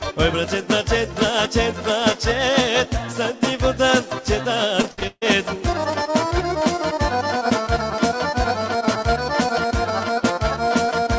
Mai bracet, bracet, bracet, bracet Să tipul tăcet, tăcet